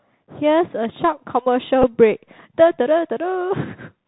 here's a short commercial break